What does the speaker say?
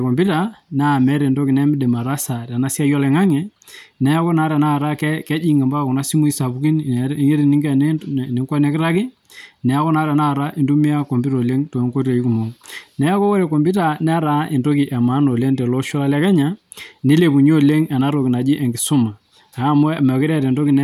kompuyuta nemeeta entoki nemeidim ataasa naa ijing' opaka kuna simui sapukini neaku naa tenakata iasishore kompuyuta too nkoitoi kumok neeku ore kompuyuta naa enemaan to losho le Kenya neilepunyie oleng ena toki naji enkisuma amu keekure eeta entoki